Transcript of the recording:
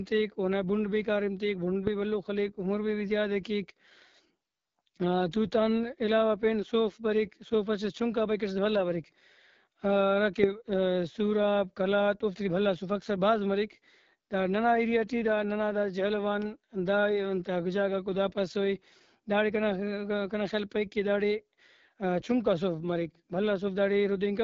تیک اونا بُھنڈ بھی کاریم تیک بُھنڈ بھلو خلیک عمرے بھی زیادہ کیک تُوتان علاوہ پین سوف بریک سوف اسٹ ئس چُنکا بریک اسٹ ئس بھلا بریک ہراکہ سوراب قلات اوفتے ٹی بھلا سوف اکثر بھاز مریک دا ننا ایریا ٹی دا ننا دا جہلاوان دا ئے انتاکو جاگہ غاکو دا پاسوئے داڑے کنا کنا خیال پائک کہ داڑے چُنکا سوف مریک بھلا سوف داڑے رُدینگ